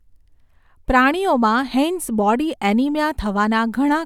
પ્રાણીઓમાં, Heinz body anaemia થવાના ઘણા